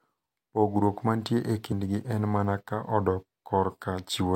Pogruok mantie e kindgi en mana ka odok korka chiwo